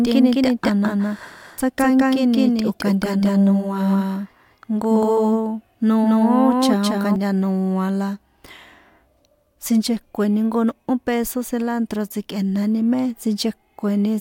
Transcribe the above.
tsi̱kite̱nkini táha na tsákankíni tꞌo̱ ka̱ntanoa̱ jnko noó chaon nka̱nta̱noa la sinchekueni jnko nꞌó peso cilantro tsi̱kꞌenani mé sinchekueni